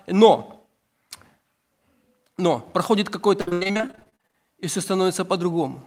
Но, но проходит какое-то время, и все становится по-другому